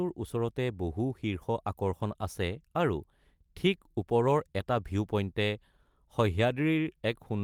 ওচৰতে বহু শীৰ্ষ আকৰ্ষণ আছে আৰু ঠিক ওপৰৰ এটা ভিউ পইণ্টে সহ্যাদ্ৰীৰ এক